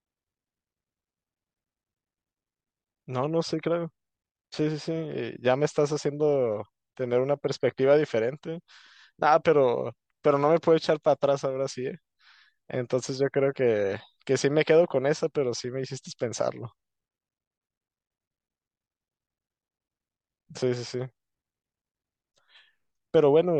no, no sé, creo. Sí, sí, sí, eh, ya me estás haciendo tener una perspectiva diferente. Ah, pero, pero no me puedo echar para atrás ahora sí, ¿eh? Entonces yo creo que, que sí me quedo con esa, pero sí me hiciste pensarlo. Sí, sí, sí. Pero bueno,